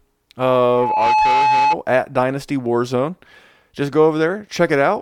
of our Twitter handle at Dynasty Warzone. Just go over there, check it out.